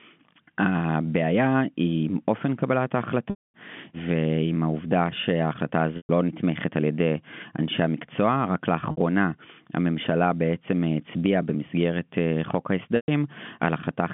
הבעיה היא עם אופן קבלת ההחלטה ועם העובדה שההחלטה הזו לא נתמכת על ידי אנשי המקצוע. רק לאחרונה הממשלה בעצם הצביעה במסגרת אה, חוק ההסדרים על החלטה